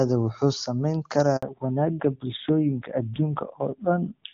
wuxuu saameyn karaa wanaagga bulshooyinka adduunka oo dhan.